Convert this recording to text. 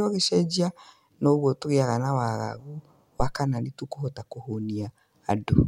ũgĩcenjia, noguo tũkoragwo na wagagu wa kana nĩtũkũhota kũhũnia andũ.